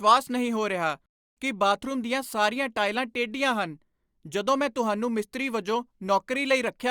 ਵਿਸ਼ਵਾਸ ਨਹੀਂ ਹੋ ਰਿਹਾ ਕਿ ਬਾਥਰੂਮ ਦੀਆਂ ਸਾਰੀਆਂ ਟਾਇਲਾਂ ਟੇਢੀਆਂ ਹਨ! ਜਦੋਂ ਮੈਂ ਤੁਹਾਨੂੰ ਮਿਸਤਰੀ ਵਜੋਂ ਨੌਕਰੀ ਲਈ ਰੱਖਿਆ